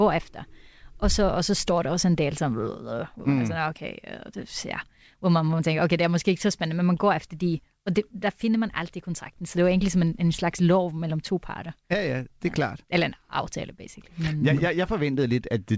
går efter. Og så, og så står der også en del som, mm. altså, okay, øh, det, ja. hvor man, man tænker, okay, det er måske ikke så spændende, men man går efter de og det, der finder man alt i kontrakten, så det var egentlig som en, en slags lov mellem to parter. Ja, ja, det er ja. klart. Eller en aftale, basically. Men... Jeg, jeg, jeg forventede lidt, at